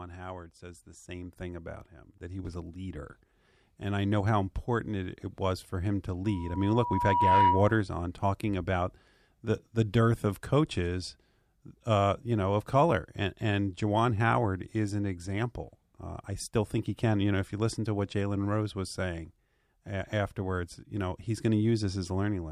Howard says the same thing about him that he was a leader. And I know how important it, it was for him to lead. I mean, look, we've had Gary Waters on talking about the, the dearth of coaches uh, you know, of color. And, and Juwan Howard is an example. Uh, I still think he can. You know, if you listen to what Jalen Rose was saying a- afterwards, you know, he's going to use this as a learning